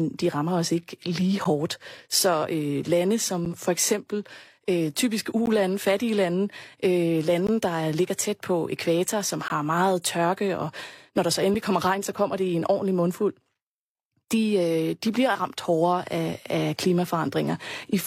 de rammer os ikke lige hårdt. Så øh, lande som for eksempel øh, typisk ulande, fattige lande, øh, lande, der ligger tæt på ekvator, som har meget tørke, og når der så endelig kommer regn, så kommer det i en ordentlig mundfuld. De, øh, de bliver ramt hårdere af, af klimaforandringer i